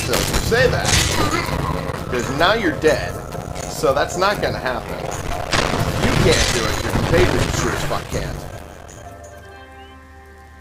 You say that, because now you're dead, so that's not going to happen. You can't do it, your companion sure as fuck can't.